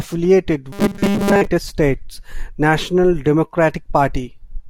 affiliated with the United States' national Democratic Party.